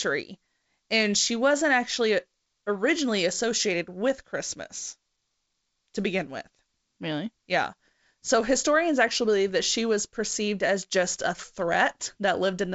century, and she wasn't actually uh, originally associated with Christmas to begin with. Really? Yeah. So historians actually believe that she was perceived as just a threat that lived in the